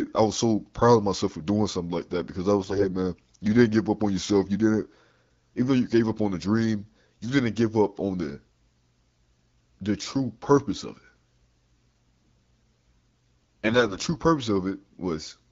I was so proud of myself for doing something like that because I was like, hey, man, you didn't give up on yourself. You didn't even though you gave up on the dream, you didn't give up on the the true purpose of it. And that the true purpose of it was